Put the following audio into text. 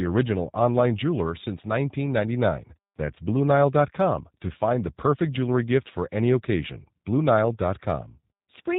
original online jeweler since 1999. That's BlueNile.com to find the perfect jewelry gift for any occasion. BlueNile.com. Spring